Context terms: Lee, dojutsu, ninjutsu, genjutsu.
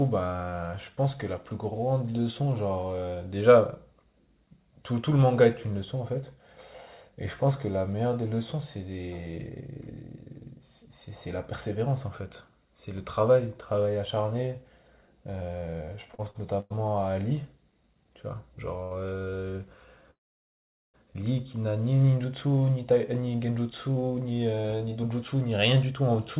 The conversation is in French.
bah, je pense que la plus grande leçon, genre, euh, déjà, Tout, tout le manga est une leçon en fait. Et je pense que la meilleure des leçons, c'est les... c'est c'est la persévérance en fait. C'est le travail, travail acharné. Euh, je pense notamment à Lee, tu vois. Genre euh, Lee qui n'a ni ninjutsu, ni, tai- euh, ni genjutsu, ni, euh, ni dojutsu, ni rien du tout en dessous,